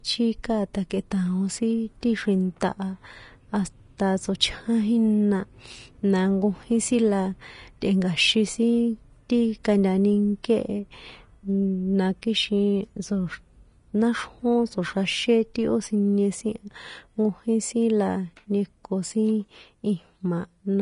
chíka a takeṭaon sin ti xrinṭa a hasta tsochján jína na nkojín la tꞌe̱nka̱xin sin ti nkantanikié e, na kixin tsoxr, náxrjón tso̱xraxé ti ó sinie sin nkojín sin la nieko sin ijma̱ na